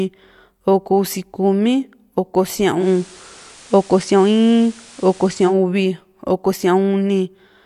oko usi kumi, oko sia´un, oko sia´un in, oko sia´un uvi, oko sia´un uni,